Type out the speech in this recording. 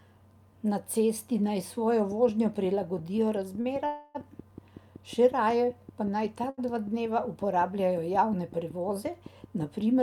Na cesti naj svojo vožnjo prilagodijo razmeram, še raje pa naj ta dva dneva uporabljajo javne prevoze, na primer vlake.